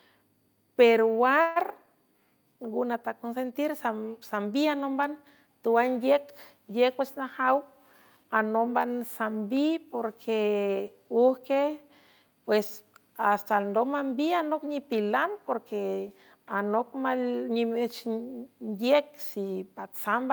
per war nguna taconcentir sambiy anómban tuandiüc diüc wüx najaw anómban sambi porque ujque pues asta alndom mambiy anoc nipilan porque anoc mnimüchndiüc si patsamb